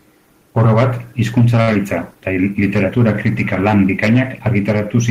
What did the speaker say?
Orobat hizkuntzalaritza eta literatura kritika-lan bikainak argitaratu